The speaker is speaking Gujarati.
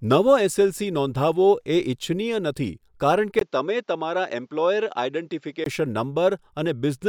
નવો એલએલસી નોંધાવવો એ ઇચ્છનીય નથી કારણ કે તમે તમારા એમ્પ્લોયર આઇડેન્ટિફિકેશન નંબર અને બિઝનેસ